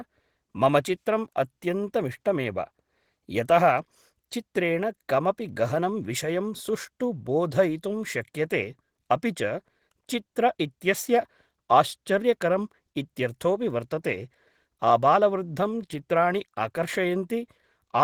मम चित्रम् अत्यन्तमिष्टमेव यतः चित्रेण कमपि गहनं विषयं सुष्ठु बोधयितुं शक्यते अपि च चित्र इत्यस्य आश्चर्यकरम् इत्यर्थोपि वर्तते आबालवृद्धं चित्राणि आकर्षयन्ति